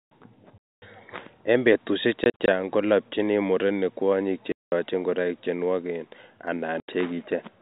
eng betusiek chechang kolopchini murenik kwonyik cheilochi ngoroik che nuok anan cheikichi